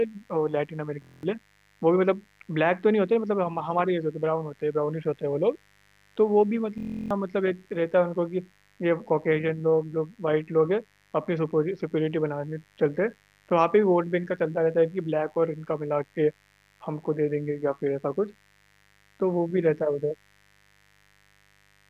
हैं और Latin America वाले वो भी मतलब ब्लैक तो नहीं होते मतलब हम हमारे जैसे होते ब्राउन होते हैं ब्राउनिश होते हैं वो लोग तो वो भी मतलब ना मतलब एक रहता है उनको कि ये कॉकेशियन लोग जो वाइट लोग हैं अपनी सुपीरियरिटी बनाने चलते हैं तो वहाँ पे भी वोट बैंक का चलता रहता है कि ब्लैक और इनका मिला के हमको दे देंगे या फिर ऐसा कुछ तो वो भी रहता है उधर